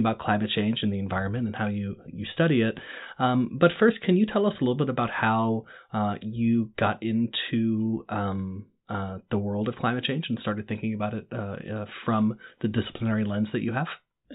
about climate change and the environment and how you, you study it. Um, but first, can you tell us a little bit about how uh, you got into um, uh, the world of climate change and started thinking about it uh, uh from the disciplinary lens that you have?